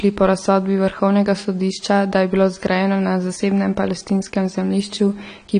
po razsodbi vrhovnega sodišča, da je bilo zgrajeno na zasebnem palestinskem zemljišču, ki